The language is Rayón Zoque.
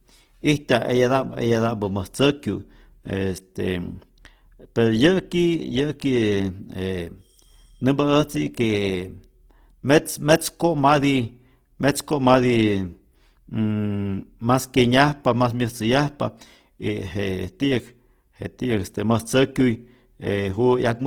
ijtya eya'ta'mpä eyata'mpä majtzäkyu', este pero yä'ki yä'ki ee nämpa äjtzi qu metz metzko'mati metzko'mati nnn- mas kyenyajpa mas myäjtzäyajpa, y je ti'yäk je ti'yäk este mäjtzäkyuy je juwä 'yak